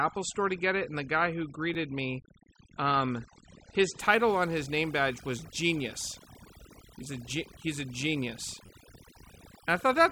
Apple store to get it. And the guy who greeted me, um, his title on his name badge was Genius. He's a, ge- he's a genius. And I thought that